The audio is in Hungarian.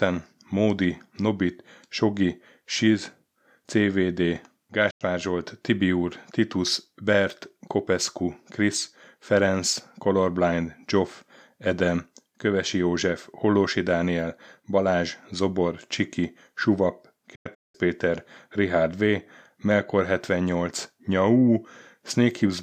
Módi, Nobit, Sogi, Siz, CVD, Gáspár Zsolt, úr, Titus, Bert, Kopescu, Krisz, Ferenc, Colorblind, Joff, Edem, Kövesi József, Hollósi Dániel, Balázs, Zobor, Csiki, Suvap, Kertész Péter, Richard V., Melkor 78, Nyau, Snake